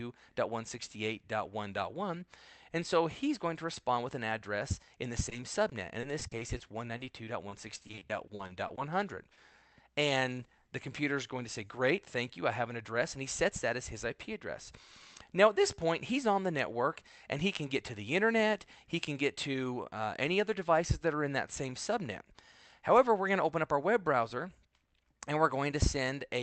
192.168.1.1, and so he's going to respond with an address in the same subnet. And in this case, it's 192.168.1.100. And the computer is going to say, "Great, thank you. I have an address," and he sets that as his IP address. Now, at this point, he's on the network and he can get to the internet, he can get to uh, any other devices that are in that same subnet. However, we're going to open up our web browser and we're going to send a